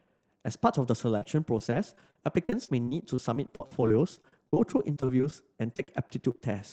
as part of the selection process applicants may need to submit portfolios go through interviews and take aptitude tests